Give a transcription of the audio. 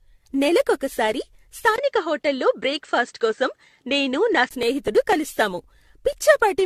నెలకొకసారి స్థానిక హోటల్లో బ్రేక్ ఫాస్ట్ కోసం నేను నా స్నేహితుడు కలుస్తాము. పిచ్చాపాటి